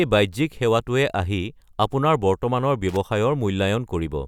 বাহ্যিক সেৱাটোৱে আহি আপোনাৰ বৰ্তমানৰ ব্যৱসায়ৰ মূল্যায়ন কৰিব।